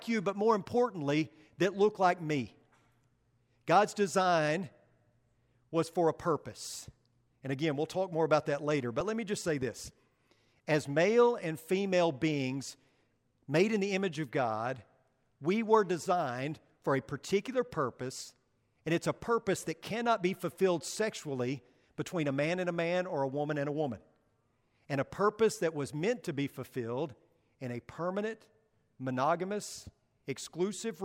you, but more importantly, that look like me. God's design was for a purpose. And again, we'll talk more about that later, but let me just say this. As male and female beings made in the image of God, we were designed for a particular purpose, and it's a purpose that cannot be fulfilled sexually between a man and a man or a woman and a woman. And a purpose that was meant to be fulfilled in a permanent, monogamous, exclusive